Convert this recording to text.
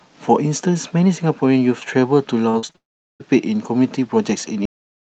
for instance many Singaporean youths travel to Laos participate in community projects in villages